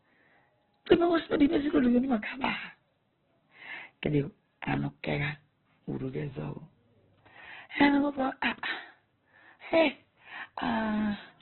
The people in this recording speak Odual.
fiblabho odighi ezolo ologhi puntataboen kedio ona ükeqla morugh ezoblo avah